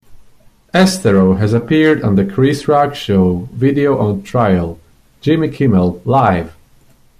Esthero has appeared on the "Chris Rock Show", "Video on Trial", "Jimmy Kimmel Live!